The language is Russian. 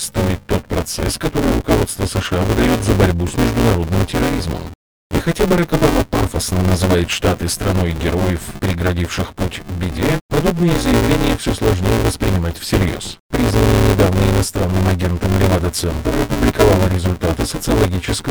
стоит тот процесс, который руководство США выдает за борьбу с международным терроризмом. И хотя Барак Обама пафосно называет Штаты страной героев, преградивших путь беде, подобные заявления все сложнее воспринимать всерьез. Признанный недавно иностранным агентом Левада-центр опубликовал результаты социологического